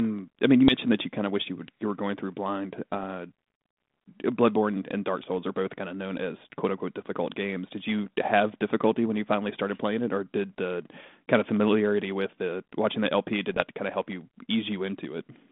Um, I mean, you mentioned that you kind of wish you would you were going through blind. Uh, Bloodborne and Dark Souls are both kind of known as quote unquote difficult games. Did you have difficulty when you finally started playing it, or did the kind of familiarity with the watching the LP did that kind of help you ease you into it?